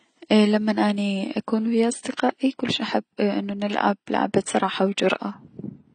اي- لمن اني اكون ويا اصدقائي اي- كلش احب انو نلعب لعبة صراحة و جرأة.